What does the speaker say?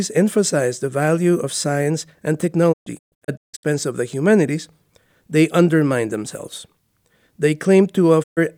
emphasize the value of science and technology at the expense of the humanities, they undermine themselves. They claim to offer